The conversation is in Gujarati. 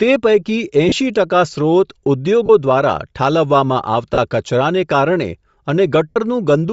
તે પૈકી એંશી ટકા સ્રોત ઉદ્યોગો દ્વારા, ઠાલવવામાં આવતા કચરાને કારણે, અને ગટરનું ગંદું